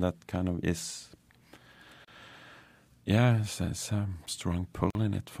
that kind of is yeah, there's a strong pull in it for